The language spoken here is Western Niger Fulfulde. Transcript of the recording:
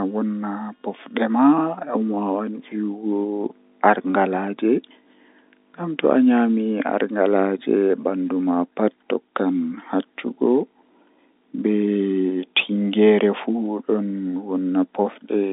mi makka mi yaha mi laara suudu kaaba mi rewa allah mi heba mbarjaari ngam kanjum don nder kuugal diina kanjum wadi mi buri